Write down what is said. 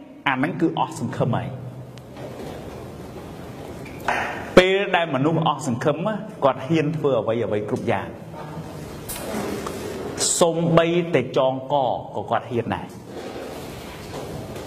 អានឹងគឺអស់សង្ឃឹមហើយពេលដែលមនុស្សអស់សង្ឃឹមគាត់ហ៊ានធ្វើអ្វីអ្វីគ្រប់យ៉ាងសំបីតែចងកក៏គាត់ហ៊ានដែរ